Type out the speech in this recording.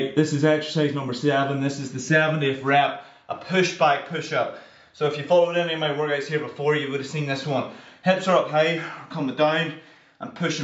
this is exercise number seven. This is the 70th rep, a push back push up. So if you followed any of my workouts here before, you would have seen this one. Hips are up high, coming down, and pushing